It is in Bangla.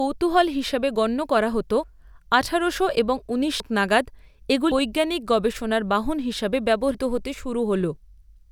কৌতূহল হিসাবে গণ্য করা হত, আঠারোশো এবং ঊনিশ নাগাদ এগুলি বৈজ্ঞানিক গবেষণার বাহন হিসাবে ব্যবহৃত হতে শুরু হল।